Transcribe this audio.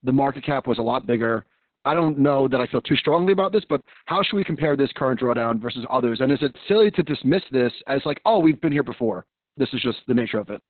The market cap was a lot bigger. I don't know that I feel too strongly about this, but how should we compare this current drawdown versus others? And is it silly to dismiss this as like, oh, we've been here before? This is just the nature of it.